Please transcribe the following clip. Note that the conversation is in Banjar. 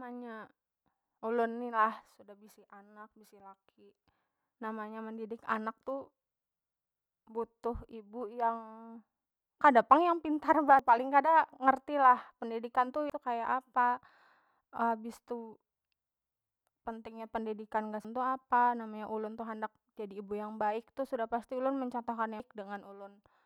namanya ulun ni lah sudah bisi anak bisi laki, namanya mendidik anak tu butuh ibu yang kada pang yang pintar banar tu paling kada ngerti lah pendidikan tu tu kaya apa, habis tu penting nya pendidikan gasan tu apa namanya ulun tu handak jadi ibu yang baik tu sudah pasti ulun mencontohkan yang baik dengan ulun